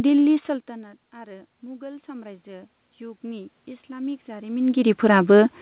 दिल्ली सल्तनत आरो मुगल सामरायजो जुगनि इस्लामिक जारिमिनगिरिफोराबो